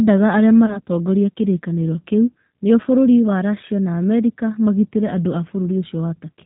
Endaga arĩa maatongoragia kĩrĩkanĩro kĩu, nĩo bũrũri wa Racia na Amerika, magitire andũ a bũrũri ũcio wa Turkey.